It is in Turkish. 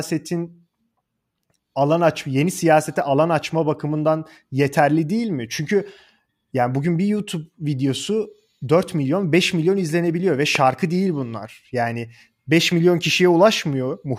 siyasetin alan aç yeni siyasete alan açma bakımından yeterli değil mi? Çünkü yani bugün bir YouTube videosu 4 milyon 5 milyon izlenebiliyor ve şarkı değil bunlar. Yani 5 milyon kişiye ulaşmıyor